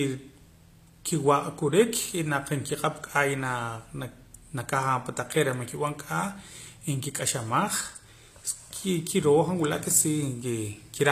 ki'wa'a kurik y naq nkiqap k'aa y nakajaam pa taqee' reh man kib'an k'aa nkik'axamaj kiroo han nwila' ke si nkiraq